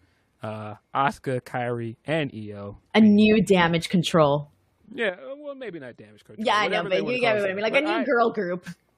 uh, Asuka, Kairi, and IYO. A new damage control. Yeah, well, maybe not damage control. Yeah, I know, but you get what I mean. Like but a new I, girl group.